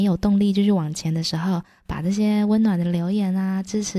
有动力继续往前的时候，把这些温暖的留言啊、支